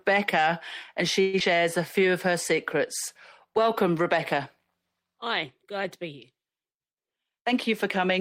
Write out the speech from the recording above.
Rebecca and she shares a few of her secrets. Welcome, Rebecca. Hi, glad to be here. Thank you for coming